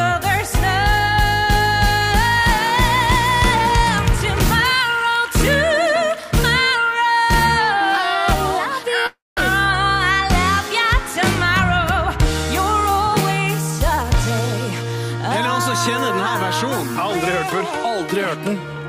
hørt